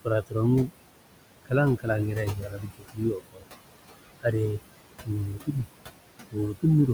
kratronumu klan krangedea caradu cetiliwa ko, adi ngunutimi ngunutumburo